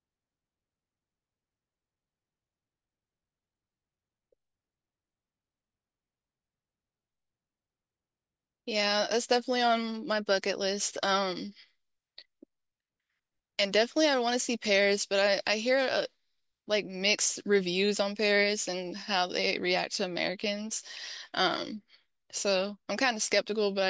Yeah, that's definitely on my bucket list. Um, and definitely I want to see Paris, but I, I hear uh, like mixed reviews on Paris and how they react to Americans. Um, so I'm kind of skeptical, but I